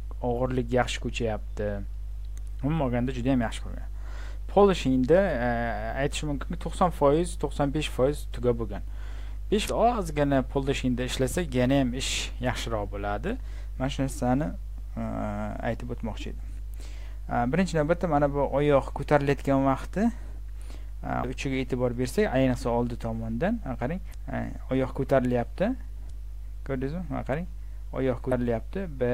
og'irlik yaxshi ko'chayapti umuman olganda juda yam yaxshi qilgan polishingda e, aytish mumkinki to'qson foiz to'qson besh foiz tugab bo'lgan besh ozgina polishingda ishlasak yana ham ish yaxshiroq bo'ladi mana shu narsani e, aytib o'tmoqchi edim e, birinchi navbatda mana bu oyoq ko'tarilayotgan vaqti uchiga e'tibor bersak ayniqsa oldi tomondan qarang oyoq ko'tarilyapti ko'rdingizmi qarang oyoq ko'tarilyapti